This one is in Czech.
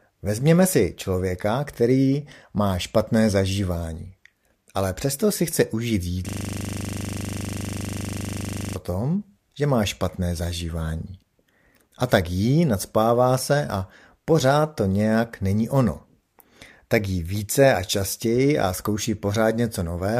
Vezměme si člověka, který má špatné zažívání, ale přesto si chce užít jídlo tom, že má špatné zažívání. A tak jí, nadspává se a pořád to nějak není ono. Tak jí více a častěji a zkouší pořád něco nového